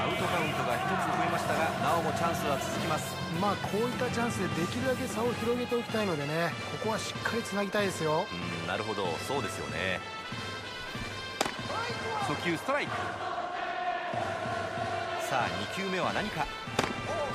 アウトカウントが1つ増えましたがなおもチャンスは続きますまあこういったチャンスでできるだけ差を広げておきたいのでねここはしっかりつなぎたいですようんなるほどそうですよね初球ストライクさあ2球目は何か